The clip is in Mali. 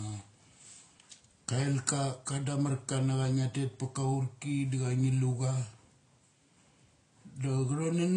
kailka ka da marka nacha. Ngia tet pa kaurki da cha ngi lucha, da chathon